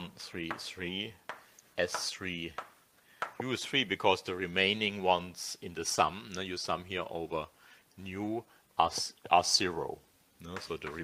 3, 3, S3, U3, because the remaining ones in the sum, now you sum here over nu are, are 0. No? So the